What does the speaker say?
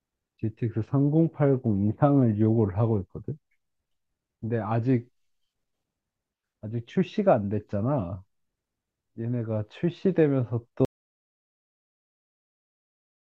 GTX 3080 이상을 요구를 하고 있거든 근데 아직 아직 출시가 안 됐잖아. 얘네가 출시되면서 또